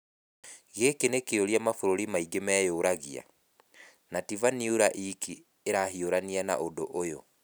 Gĩkĩ nĩ kĩũria mabũrũri maingĩ meyũragia, na ti Vanuatu iki ĩrahiũrania na ũndũ ta ũyũ.